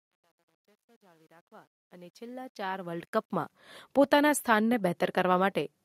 પોતાનું વર્ચસ્વ જાળવી રાખવા અને છેલ્લા ચાર વર્લ્ડ કપમાં પોતાના સ્થાનને બહેતર કરવા માટે